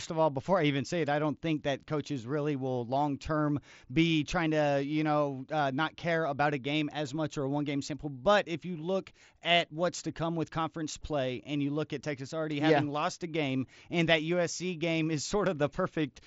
of all, before I even say it, I don't think that coaches really will long term be trying to, you know, uh, not care about a game as much or a one game sample. But if you look at what's to come with conference play and you look at Texas already having yeah. lost a game, and that USC game is sort of the perfect